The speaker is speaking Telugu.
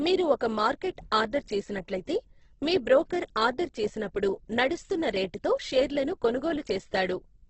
మీరు ఒక మార్కెట్ ఆర్డర్ చేసినట్లయితే, మీ బ్రోకర్ ఆర్డర్ చేసినప్పుడు నడుస్తున్న రేటుతో షేర్లను కొనుగోలు చేస్తాడు.